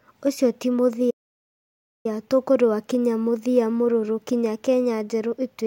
Ũcio ti mũthia; tũkũrũa kinya mũthia mũrũrũ kinya Kenya njerũ ĩtuĩke